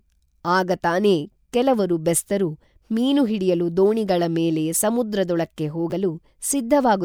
ಆಗತಾನೇ ಕೇಲವರು ಬೆಸ್ತರು ಮೀನು ಹಿಡಿಯಲು ದೋಣಿಗಳ ಮೇಲೆ ಸಮುದ್ರದೊಳಕ್ಕೇ ಹೋಗಲು ಸಿದ್ಧವಾಗುತ್ತಿದ್ದರು